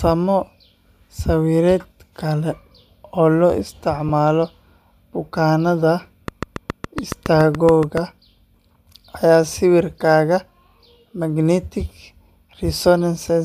sawireed kale oo loo isticmaalo bukaannada istaroogga ayaa ah sawirka magnetic resonance